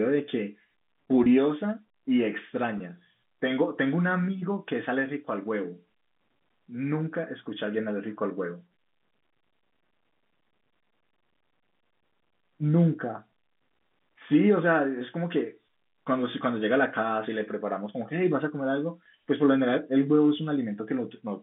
de que curiosa y extraña. Tengo, tengo un amigo que es alérgico al huevo. Nunca escuché a alguien alérgico al huevo. Nunca. Sí, o sea, es como que cuando, se- cuando llega a la casa y le preparamos como que, hey, ¿vas a comer algo? Pues por lo general el huevo es un alimento que lo, ut- no,